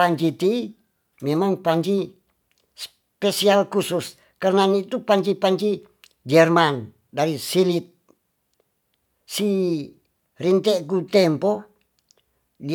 ti'i memang panji spesial khusus karna ni'tu panji-panji jerman dai silit si'rinte'ku tempo dia